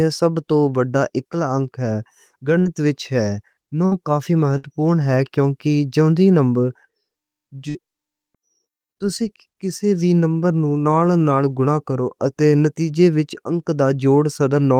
سب توں وڈا اکلا انک گنّت وچ ہے۔ کافی مہتوپورن ہے کیونکہ جیڑا نمبر تسی کسے وی نمبر نوں نال نال گنا کرو۔ تے نتیجے وچ انک دا جوڑ نال